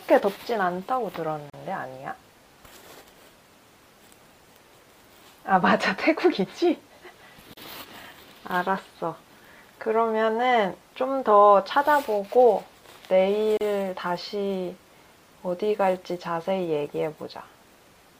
그렇게 덥진 않다고 들었는데, 아니야? 아, 맞아. 태국이지? 알았어. 그러면은 좀 더 찾아보고 내일 다시 어디 갈지 자세히 얘기해보자.